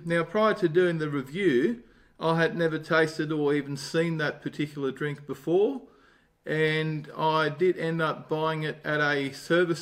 Now prior to doing the review, I had never tasted or even seen that particular drink before, and I did end up buying it at a service